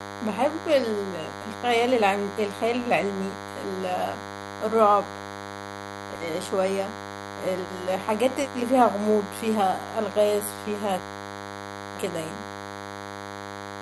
بحب ال- الخيال العلمي الخيال العلمي ال- الرعب أه شوية الحاجات اللي فيها غموض فيها ألغاز فيها كده يعني